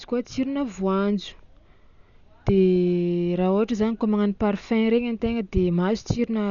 koa tsironà voanjo de raha ôhatra zany kôa magnano parfum regny an-tegna de mahazo tsironà